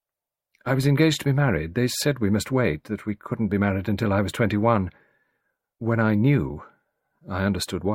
I was engaged to be married. They said we must wait, that we couldn't be married until I was 21. When I knew, I understood